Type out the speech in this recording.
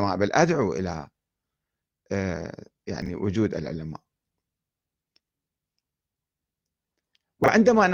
بل أدعو إلى آه، يعني وجود العلماء وعندما